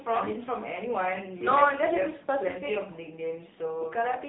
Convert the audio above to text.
I mean from anyone you have you have plenty of nicknames so ya